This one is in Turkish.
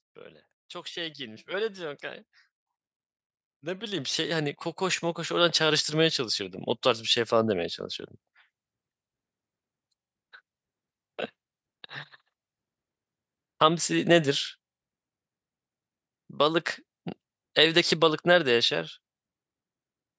böyle. Çok şey giyinmiş. Öyle diyorsun kanka. Ne bileyim şey hani kokoş mokoş oradan çağrıştırmaya çalışırdım. O tarz bir şey falan demeye çalışıyordum. Hamsi nedir? Balık. Evdeki balık nerede yaşar?